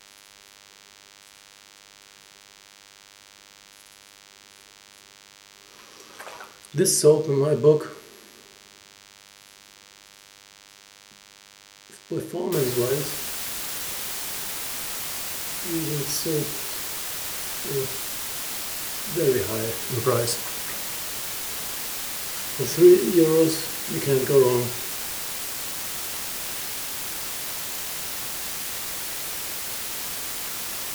This soap in my book performance wise Rival soap, though very high in price. For 3 euros you can't go wrong.